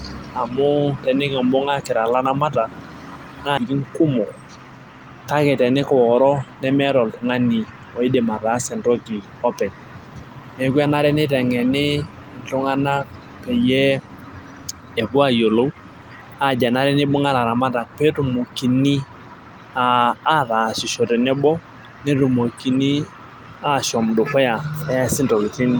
amu tenikibunga kira ilaramatak naa intokitin kumok kake tenikioro nemeeta oltungani oidim ataasa entoki openly. neeke enare nitengeni iltunganak peyie epuo aayiolou aajo enare nibunga ilaramatak peetumokini aatasisho tenebo netumokini aashom dukuya eesita ntokitin